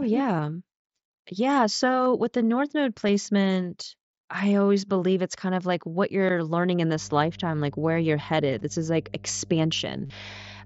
yeah. Yeah. So with the North Node placement, I always believe it's kind of like what you're learning in this lifetime, like where you're headed. This is like expansion,